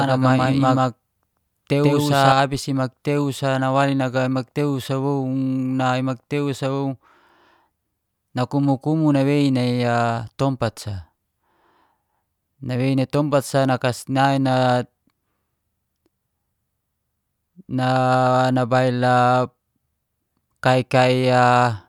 nagamai imak teu sa abis imak teu sa nawali naga imak teu sa woun, na imak teu sa woun. Nakumu-kumu nawei nai a tompat sa, nawei nai tompat sa nakasnai na nabail kai kai